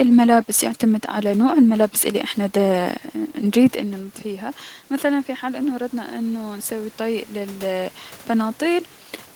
الملابس يعتمد على نوع الملابس الي احنا رايدين انو اي- نطيها، مثلا في حال اذا ردنا نسوي طي للبناطيل